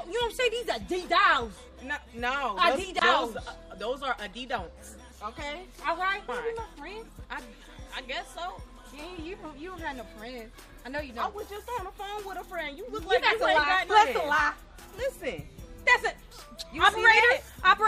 know what I'm saying? These are D dolls. No, no. Those, those, uh, those are Adidonts. Okay. All right. Fine. You my friends? I, I guess so. Yeah, you you don't have no friends. I know you don't. I was just on the phone with a friend. You look you like you ain't lie. got Friend. That's a lie. Listen. That's it. You operator, operator